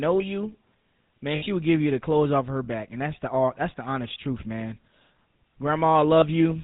know you, man, she would give you the clothes off her back, and that's the all that's the honest truth, man. Grandma, I love you.